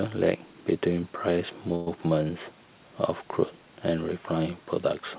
lag between price movements of crude and refined products